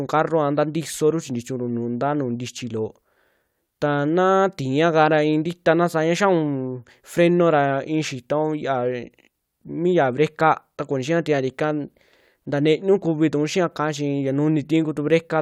carro a taa ntisooru chintichiunru ntaa nu'u ntichi loo, ta naa ti'iaka ra i'in tita na sañaa xiaaun freno ra i'i xitaun ya- mia breca ta koo nixia tiara ika ta'a nteniun kuvitun xiiyaka, chi yaa nuni tii kutu breca